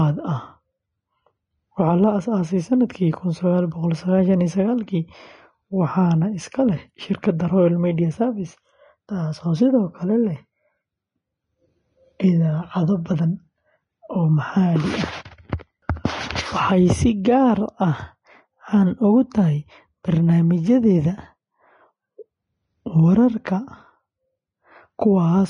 ah. Waxaa la aasaasay sanadkii kun sagaal boqol sagaashan iyo sagaalki, waxaana iska leh shirkadda Royal Media Services, taasoo sidoo kale leh idaacado badan oo maxalli ah. Waxay si gaar ah caan ugu tahay barnaamijyadeeda wararka, kuwaas